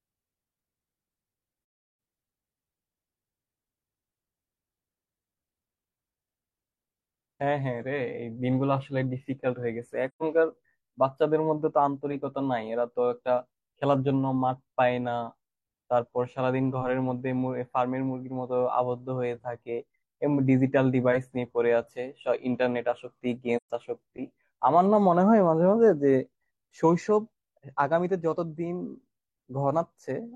হ্যাঁ হ্যাঁ রে এই দিনগুলো আসলে ডিফিকাল্ট হয়ে গেছে এখনকার বাচ্চাদের মধ্যে তো আন্তরিকতা নাই এরা তো একটা খেলার জন্য মাঠ পায় না তারপর সারাদিন ঘরের মধ্যে মুর- ফার্মের মুরগির মতো আবদ্ধ হয়ে থাকে ডিজিটাল ডিভাইস নিয়ে পড়ে আছে ইন্টারনেট আসক্তি গেমস আসক্তি আমার না মনে হয় মাঝে মাঝে যে শৈশব আগামীতে যত দিন ঘনাচ্ছে